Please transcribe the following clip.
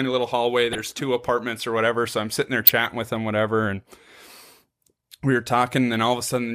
little hallway. There's two apartments or whatever. So I'm sitting there chatting with them, whatever, and we were talking. And all of a sudden,